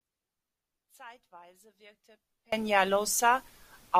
Peñalosa